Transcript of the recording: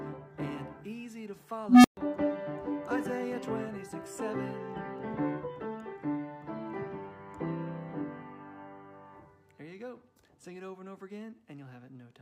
and easy to follow. Isaiah 26 7. There you go. Sing it over and over again, and you'll have it in no